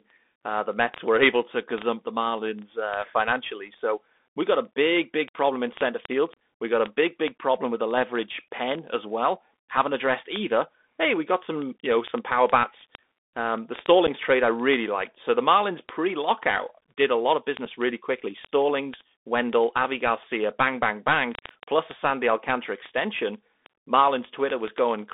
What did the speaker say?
uh, the Mets were able to gazump the Marlins uh, financially. So we got a big, big problem in centre field. We got a big, big problem with the leverage pen as well. Haven't addressed either. Hey, we got some, you know, some power bats. Um, the Stallings trade I really liked. So the Marlins pre-lockout did a lot of business really quickly. Stallings, Wendle, Avi Garcia, bang, bang, bang, plus a Sandy Alcantara extension. Marlins Twitter was going